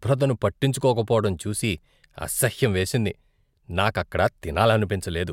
శుభ్రతను పట్టించుకోకపోవడం చూసి అసహ్యం వేసింది, నాకక్కడ తినాలనిపించలేదు.